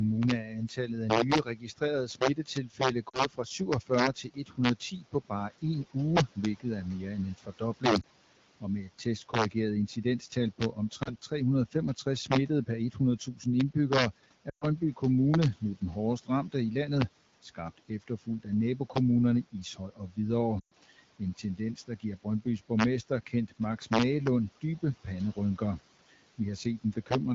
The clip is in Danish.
Kommune er antallet af nye registrerede smittetilfælde gået fra 47 til 110 på bare en uge, hvilket er mere end en fordobling og med et testkorrigeret incidenstal på omtrent 365 smittede per 100.000 indbyggere, er Brøndby Kommune nu den hårdest ramte i landet, skabt efterfulgt af nabokommunerne Ishøj og Hvidovre. En tendens, der giver Brøndbys borgmester kendt Max Malund dybe panderynker. Vi har set en bekymrende